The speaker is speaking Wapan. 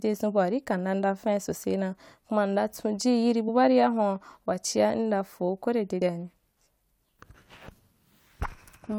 dedfun buari kana ndafani sosena kuma ndatsunji yiri baaria hun’a wachia n dapo kwen de de’ani, ku